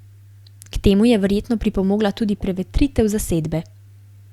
K temu je verjetno pripomogla tudi prevetritev zasedbe.